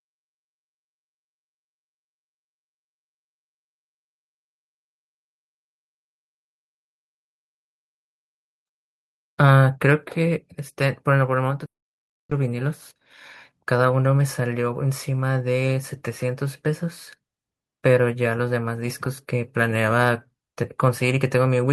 Ah, creo que este, bueno, por el momento vinilos. Cada uno me salió encima de 700 pesos, pero ya los demás discos que planeaba te- conseguir y que tengo en mi